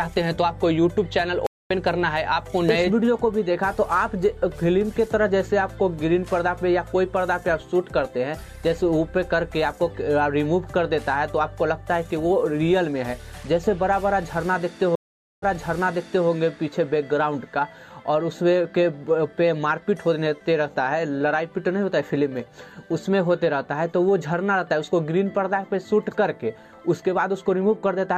चाहते हैं तो आपको यूट्यूब चैनल ओपन करना है आपको नए वीडियो को भी देखा तो आप फिल्म के तरह जैसे आपको ग्रीन पर्दा पे या कोई पर्दा पे आप शूट करते हैं जैसे ऊपर करके आपको रिमूव कर देता है तो आपको लगता है कि वो रियल में है जैसे बड़ा बड़ा झरना देखते होंगे पीछे बैकग्राउंड का और उसमें के पे मारपीट होते रहता है लड़ाई पीट नहीं होता है फिल्म में उसमें होते रहता है तो वो झरना रहता है उसको ग्रीन पर्दा पे शूट करके उसके बाद उसको रिमूव कर देता